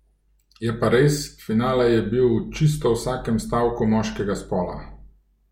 Je pa res, finale je bil v čisto vsakem stavku moškega spola.